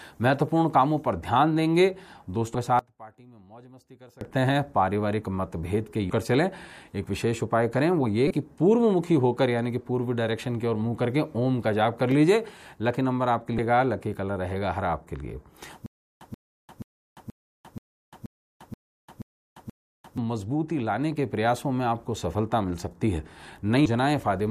महत्वपूर्ण कामों पर ध्यान देंगे दोस्तों के साथ पार्टी में मौज मस्ती कर सकते हैं पारिवारिक मतभेद के योग कर चलें एक विशेष उपाय करें वो ये कि पूर्वमुखी होकर यानी कि पूर्व डायरेक्शन की ओर मुँह करके ओम का जाप कर लीजिए लकी नंबर आपके लिए रहेगा लकी कलर रहेगा हर आपके लिए मजबूती लाने के प्रयासों में आपको सफलता मिल सकती है नई योजनाएं फ़ायदेमंद